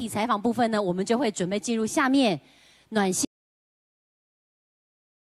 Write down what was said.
体采访部分呢，我们就会准备进入下面暖心今